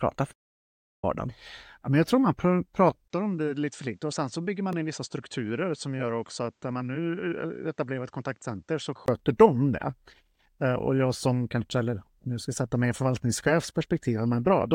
pratar för vardagen? Ja, men jag tror man pr pratar om det lite för lite och sen så bygger man in vissa strukturer som gör också att när man nu eh, etablerar ett kontaktcenter så sköter de det. Eh, och jag som kanske, eller nu ska jag sätta mig i förvaltningschefs perspektiv, men bra, då